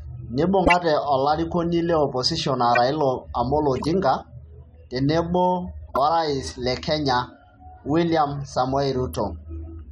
neibungate olarikoni le [csopposition naa Raila omolo Odinga otenebo orais lekenya william somoei ruto,